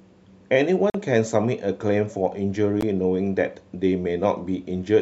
anyone can submit a claim for injury knowing that they may not be injured